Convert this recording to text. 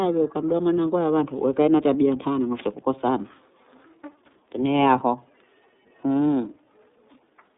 nawe ukamuda mwanangu hawa watu wakawe na tabia ntaa mwasekukosana tene aho